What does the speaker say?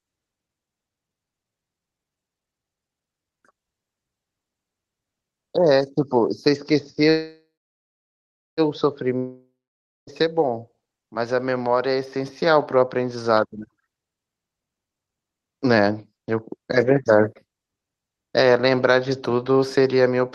É, tipo, você esquecer o sofrimento parecer bom, mas a memória é essencial para o aprendizado, né? É, eu, é verdade. É, lembrar de tudo seria a minha